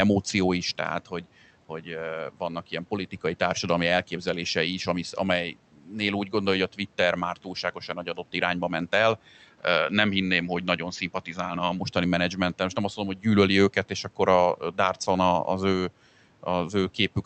emóció is, tehát hogy, hogy vannak ilyen politikai társadalmi elképzelései is, amelynél úgy gondolja, hogy a Twitter már túlságosan nagy adott irányba ment el. Nem hinném, hogy nagyon szimpatizálna a mostani menedzsmenttel. Most nem azt mondom, hogy gyűlöli őket, és akkor a dárcon az ő az ő képükre